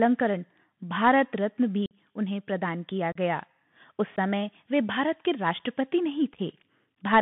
अलंकरण भारत रत्न भी उन्हें प्रदान किया गया उस समय वे भारत के राष्ट्रपति नहीं थे भारत